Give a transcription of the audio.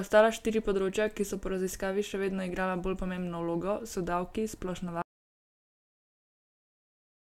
Preostala štiri področja, ki so po raziskavi še vedno igrala bolj pomembno vlogo, so davki, splošna